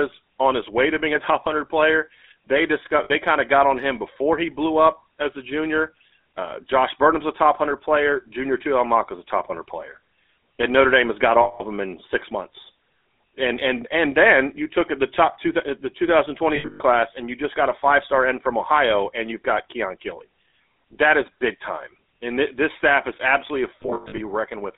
on his way to being a top 100 player. They discuss they kind of got on him before he blew up as a junior. Uh, Josh Burnham's a top 100 player. Junior Tuihalamaka's a top 100 player and Notre Dame has got of them in six months. And and and then you took the top two uh, the 2023 class, and you just got a five star end from Ohio, and you've got Keon Keeley. That is big time, and th- this staff is absolutely a force to be reckoned with